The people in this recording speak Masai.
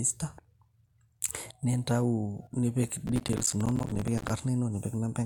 nintau nipik details inonok nipik enkarrna ino nipik inamba